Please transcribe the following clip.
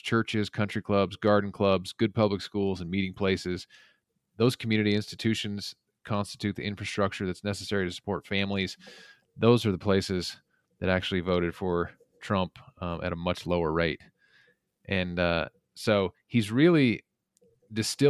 churches, country clubs, garden clubs, good public schools, and meeting places. Those community institutions constitute the infrastructure that's necessary to support families. Those are the places that actually voted for Trump um, at a much lower rate. And uh, so he's really distilling